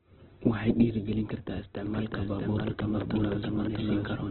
Waxay dhiirigelin kartaa isticmaalka baabuurta tamarta la cusboonaysiin karo.